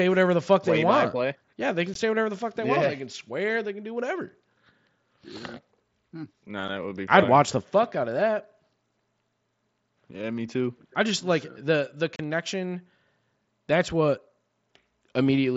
whatever the fuck they want. Play. Yeah, they can say whatever the fuck they want. They can swear, they can do whatever. Hmm. No, that would be. Fun. I'd watch the fuck out of that. Yeah, me too. I just like sure. the the connection. That's what immediately